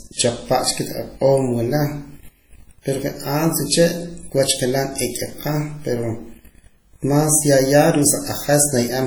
choqpa cha kota aq'oom wila pero je' antes uche' wach je'la n'ik'iqa pero más ya ya ruu' sa q'ajas na ye'eem